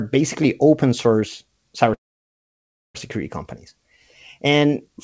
basically open source cybersecurity companies. And